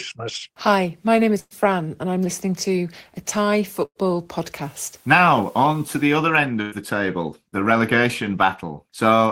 Christmas. Hi, my name is Fran, and I'm listening to a Thai football podcast. Now, on to the other end of the table, the relegation battle. So,